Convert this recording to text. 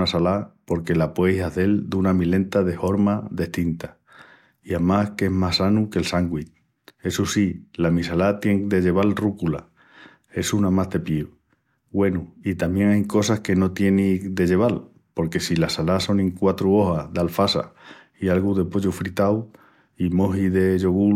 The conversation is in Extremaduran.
salá porque la pueis hazel duna milenta de hormas destintas. I amás qu'es más sanu qu'el sandwich. Essu sí, la mi salá tien de lleval rúcula, essu namás te píu. Güenu, i tamién ain cosas que no tieni de lleval porque si la salá sonin quatru ojas d'alfassa i algu pollu fritau i moji de yogul...